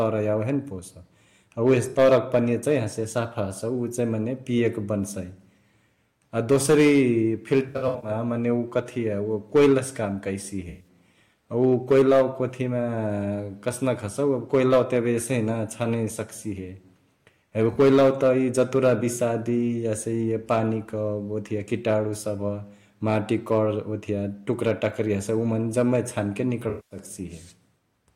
तर यावे हैने पोउसउ । उहेसे तरक पनिया चैं हसे साफा हसौ उ चांही मने पियके बनसई । अ दोसरी फिल्टरवामा मने उ कथिया उ कोयला से काम करसिहे । उ कोयलावाक ओथिया मा कसनक हसै एबे कोयलवा त एबे एसही ना छाने सक्सिहे । एबे कोयलावा त इ जतुरा बिशादी हसे इअ पानीक ओथिया किटणु सभ माटिक कण ओथिया टुक्राटाक्री हसै उ मने जमै छानके निकडावे सक्सिहे ।